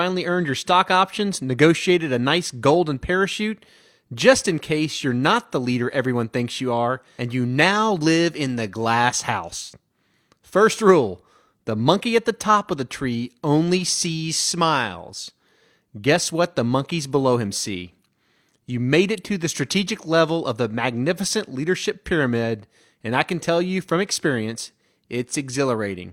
finally earned your stock options, negotiated a nice golden parachute, just in case you're not the leader everyone thinks you are, and you now live in the glass house. First rule the monkey at the top of the tree only sees smiles. Guess what the monkeys below him see? You made it to the strategic level of the magnificent leadership pyramid, and I can tell you from experience, it's exhilarating.